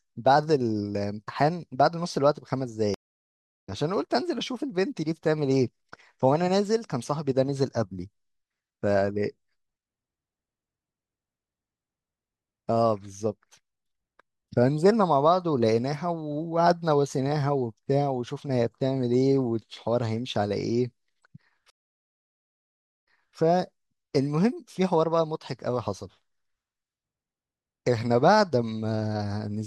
بعد الامتحان بعد نص الوقت بخمس دقايق عشان قلت انزل اشوف البنت دي بتعمل ايه فوانا نازل كان صاحبي ده نزل قبلي فقال- اه بالظبط فنزلنا مع بعض ولقيناها وقعدنا وسيناها وبتاع وشفنا هي بتعمل ايه والحوار هيمشي على ايه فالمهم في حوار بقى مضحك قوي حصل احنا بعد ما